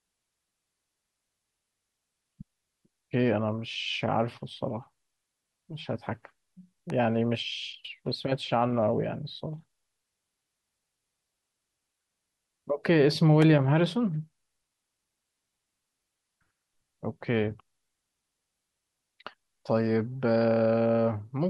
اوكي انا مش عارفه الصراحه مش هضحك يعني مش ما سمعتش عنه قوي يعني الصراحه اوكي اسمه ويليام هاريسون اوكي طيب آه، ممكن